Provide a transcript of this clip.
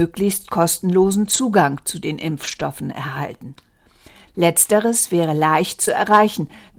möglichst kostenlosen Zugang zu den Impfstoffen erhalten. Letzteres wäre leicht zu erreichen,